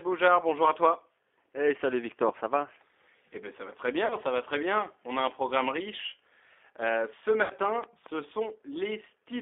Boujard. Bonjour à toi. Eh, salut Victor, ça va Eh bien, ça va très bien, ça va très bien. On a un programme riche. Euh, ce matin, ce sont les Steelers